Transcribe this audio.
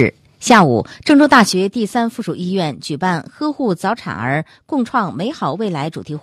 下午，郑州大学第三附属医院举办“呵护早产儿，共创美好未来”主题